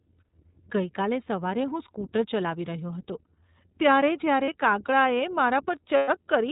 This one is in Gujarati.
ગઈકાલે સવારે હું સ્કૂટર ચલાવી રહ્યો હતો ત્યારે જ્યારે કાગડાએ મારા પર ચરક કરી